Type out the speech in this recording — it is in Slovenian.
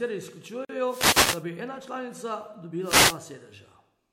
izključujejo, da bi ena članica dobila oba sedeža.